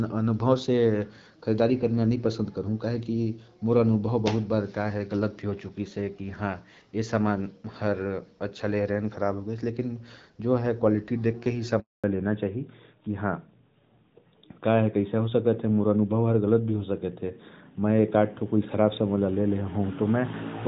अनुभव से सामान लेना पसंद नहीं करता हूँ। एक-दो बार मेरा अनुभव गलत साबित हो चुका है, इसी कारण मैं सामान की गुणवत्ता देखकर खरीदारी करना